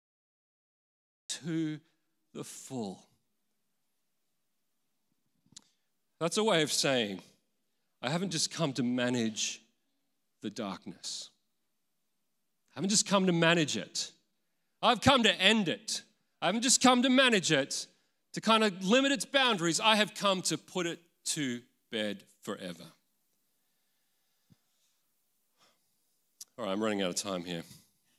to the full. That's a way of saying, I haven't just come to manage the darkness. I haven't just come to manage it. I've come to end it. I haven't just come to manage it, to kind of limit its boundaries. I have come to put it to bed forever. All right, I'm running out of time here.